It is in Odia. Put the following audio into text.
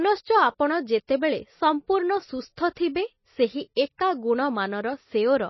ପୁନଶ୍ଚ ଆପଣ ଯେତେବେଳେ ସମ୍ପୂର୍ଣ୍ଣ ସୁସ୍ଥ ଥିବେ ସେହି ଏକା ଗୁଣମାନର ସେଓର